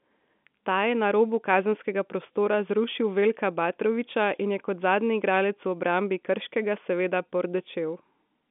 Ta je na robu kazenskega prostora zrušil Veljka Batrovića in je kot zadnji igralec v obrambi Krškega seveda pordečel.